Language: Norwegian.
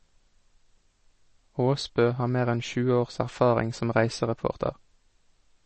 Aasbø har mer enn 20 års erfaring som reisereporter.